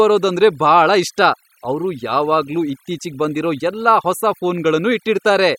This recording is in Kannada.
ಬರೋದಂದ್ರೆ ಭಾಳ ಇಷ್ಟ. ಅವ್ರು ಯಾವಾಗ್ಲೂ ಇತ್ತೀಚಿಗ್ ಬಂದಿರೋ ಎಲ್ಲ ಹೊಸಾ ಫೋನ್ಗಳ್ನೂ ಇಟ್ಟಿರ್ತಾರೆ..